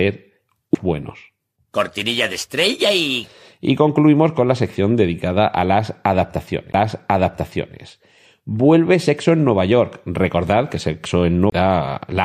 ser los buenos. Cortinilla de estrella y... Y concluimos con la sección dedicada a las adaptaciones. Vuelve Sexo en Nueva York. Recordad que Sexo en Nueva era la